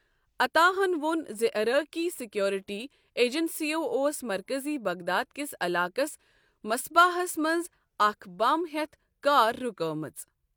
عطاہَن وون زِ عراقی سیکورٹی ایجنسیَو اوس مرکٔزی بغداد کِس علاقس مصباحَس منٛز اکھ بم ہیتھ کار رُکٲومٕژ۔